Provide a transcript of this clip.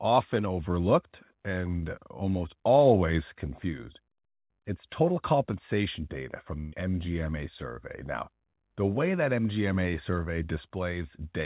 often overlooked and almost always confused. It's total compensation data from the MGMA survey. Now, the way that MGMA survey displays